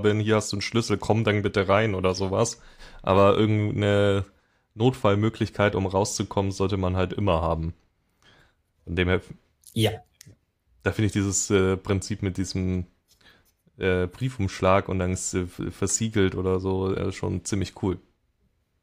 bin, hier hast du einen Schlüssel, komm dann bitte rein oder sowas. Aber irgendeine Notfallmöglichkeit, um rauszukommen, sollte man halt immer haben. Von dem her. Ja, da finde ich dieses äh, Prinzip mit diesem äh, Briefumschlag und dann ist äh, versiegelt oder so äh, schon ziemlich cool.